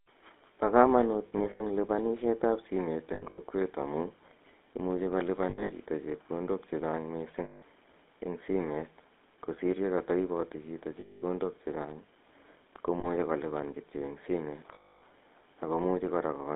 Pa kamanut missing' lipanishetap simet eng' kokwet amu imuchi kolipane chito chepkondok che chang' missing' eng' simet kosir ye kataipati chito chepkondok che chang' ko muchi kolipan kityo eng' simet ako muchi kora